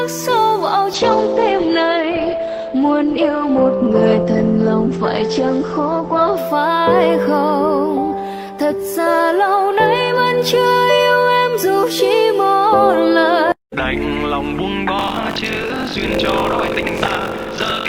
sâu vào trong tim này. Muốn yêu một người thật lòng phải chẳng khó quá phải không? lòng buông bỏ chữ duyên cho đôi tình ta giờ cách